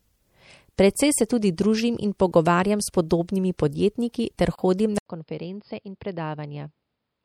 Precej se tudi družim in pogovarjam s podobnimi podjetniki ter hodim na konference in predavanja.